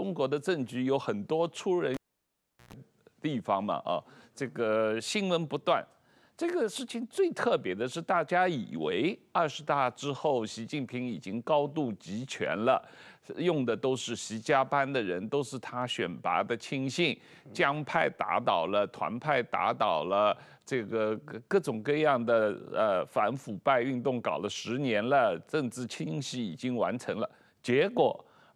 中国的政局有很多出人地方嘛，啊，这个新闻不断。这个事情最特别的是，大家以为二十大之后，习近平已经高度集权了，用的都是习家班的人，都是他选拔的亲信，江派打倒了，团派打倒了，这个各种各样的呃反腐败运动搞了十年了，政治清洗已经完成了。结果